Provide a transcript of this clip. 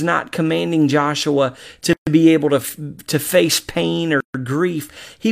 not commanding Joshua to be able to, to face pain or grief. He